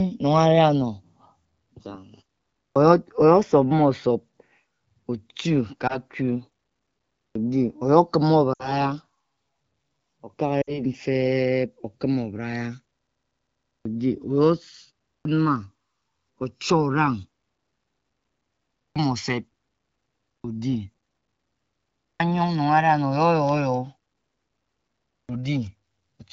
nong ari ano, oyi osob mme osob, olu ka aku odi, oyi okhin obhoraya, okak fe-eb, okhim obhoraya odi. Oyi os Khin mma ocho orang, okhim osep. odi. Anyong, nong ari-ano, oyi oyo-oye odi,